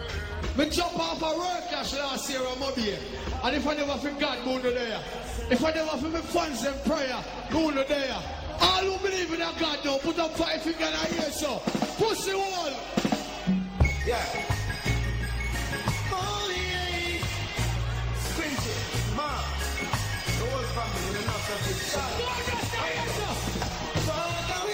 We jump off a road cash last year, I'm up here. And if I never forgot, go to there. If I never for my fans and prayer, will no there. All who believe in a God now, put up five fingers in the hear. so. Pussy wall. Yeah.